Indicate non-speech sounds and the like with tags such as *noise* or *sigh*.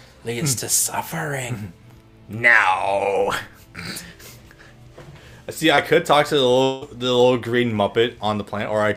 leads *laughs* to suffering. *laughs* No! See, I could talk to the little, the little green Muppet on the planet, or I